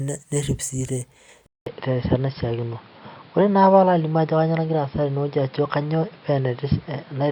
tenkoitoi naishaakino, ore na palo alimu ajo kanyio nagira aasa tene paa